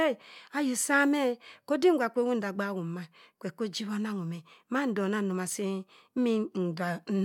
eh ayi sam e. Khe odik nwa kwe ewondo agbaghum mma kwe wo ojib onanghum e. Mando ndona simi nnang